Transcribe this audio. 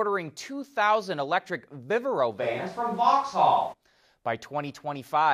ordering 2,000 electric Vivaro vans from Vauxhall. By 2025,